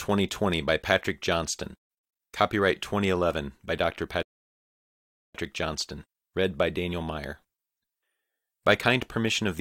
2020 by Patrick Johnston. Copyright 2011 by Dr. Patrick Johnston. Read by Daniel Meyer. By kind permission of